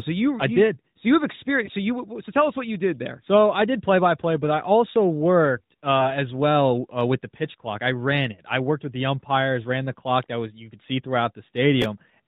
So you, I you, did. So you have experience. So you, so tell us what you did there. So I did play by play, but I also worked uh, as well uh, with the pitch clock. I ran it. I worked with the umpires, ran the clock that was you could see throughout the stadium,